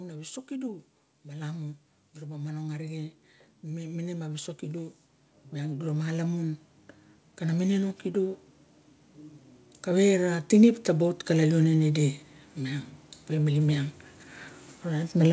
a wisok kidu wala unu diraba manong arixe kana miniong kidu kave re tinip taba ot kalalnon tidu miang a pemili miang orait